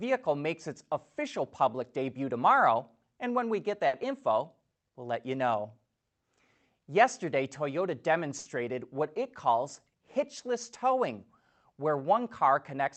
vehicle makes its official public debut tomorrow, and when we get that info, we'll let you know. Yesterday, Toyota demonstrated what it calls hitchless towing, where one car connects